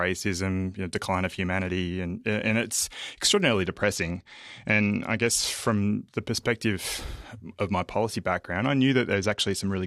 racism, you know, decline of humanity, and and it's extraordinarily depressing. And I guess from the perspective of my policy background, I knew that there's actually some really